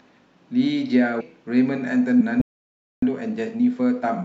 Li Jiawei Raymond Anthony Fernando and Jennifer Tham